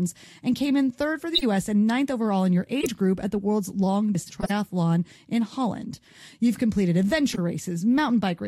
and came in third for the US and ninth overall in your age group at the world's longest triathlon in Holland. You've completed adventure races, mountain bike